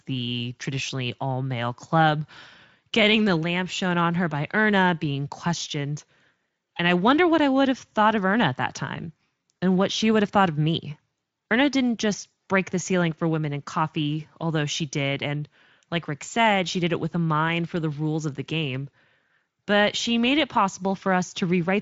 the traditionally all male club, getting the lamp shown on her by Erna, being questioned. And I wonder what I would have thought of Erna at that time and what she would have thought of me. Erna didn't just break the ceiling for women in coffee, although she did. And like Rick said, she did it with a mind for the rules of the game. But she made it possible for us to rewrite